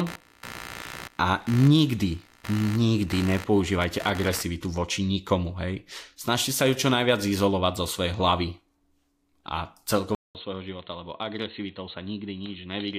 a nikdy, nikdy nepoužívajte agresivitu voči nikomu, hej. Snažte sa ju čo najviac izolovať zo svojej hlavy a celkovo zo svojho života, lebo agresivitou sa nikdy nič